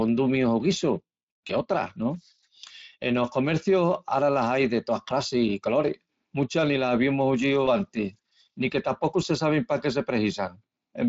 condumius o guisus que otras. Enos comercius ara las ai de toas crassis i coloris, muchas ni las uvimus oyíu antis, ni que tapocu se sabin pa qué se prehisan.